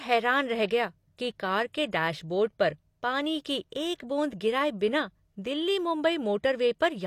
हैरान रह गया कि कार के डैशबोर्ड पर पानी की एक बूंद गिराए बिना दिल्ली मुंबई मोटरवे पर